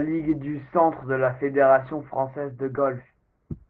ligue du Centre de la fédération française de golf.